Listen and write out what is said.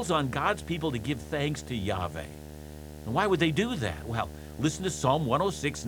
on God's people to give thanks to Yahweh. And why would they do that? Well, listen to Psalm 106,